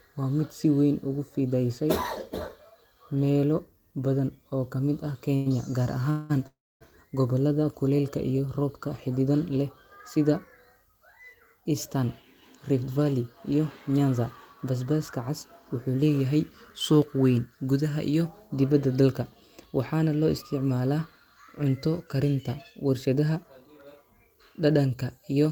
waa mid si weyn ugu fidaysay meelo badan oo ka mid ah Kenya, gaar ahaan gobollada kuleylka iyo roobka xadidan leh sida Eastern, Rift Valley, iyo Nyanza. Basbaaska cas wuxuu leeyahay suuq weyn gudaha iyo dibadda dalka, waxaana loo isticmaalaa cunto karinta, warshadaha dhadhanka, iyo